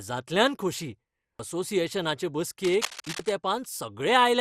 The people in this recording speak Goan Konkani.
काळजांतल्यान खोशी, असोसिएशनाचे बसकेक तेंपान सगळे आयल्यात